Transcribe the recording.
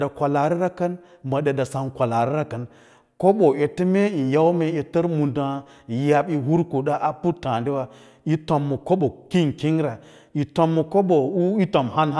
kwalaarira kən kobo mee ete yin yau mee yi tər mudaã yi yab yi hur kuda a puttǎǎdiwa yo tom kobo king king ra yi tom ma kobo u yi tom han